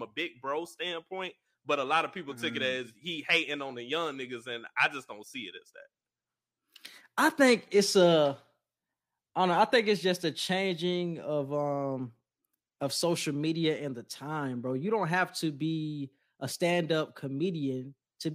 a big bro standpoint but a lot of people mm-hmm. took it mm-hmm. as he hating on the young niggas, and I just don't see it as that. I think it's a, I don't know. I think it's just a changing of um of social media and the time, bro. You don't have to be a stand up comedian to